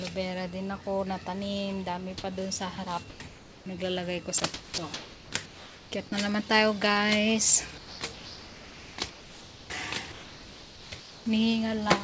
vera din ako natanim. Dami pa dun sa harap. naglalagay ko sa puso. Akyat na naman tayo guys. Nihingal lang